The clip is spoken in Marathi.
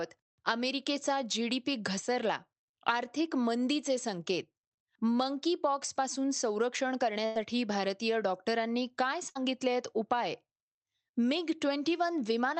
अमेरिकेचा जी डी पी घसरला आर्थिक मंदीचे संकेत मंकी पॉक्सपासून संरक्षण करण्यासाठी भारतीय डॉक्टरांनी काय सांगितले आहेत उपाय मिग ट्वेंटी वन विमानांना